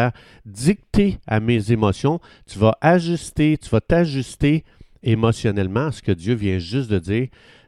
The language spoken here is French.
à dicter à mes émotions. Tu vas ajuster, tu vas t'ajuster émotionnellement à ce que Dieu vient juste de dire.